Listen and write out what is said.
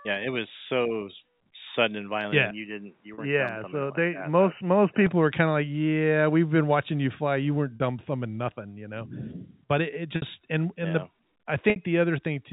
yeah, it was so sudden and violent yeah. and you didn't you weren't yeah so like they that. most most yeah. people were kind of like yeah we've been watching you fly you weren't dumb thumbing nothing you know but it, it just and and yeah. the i think the other thing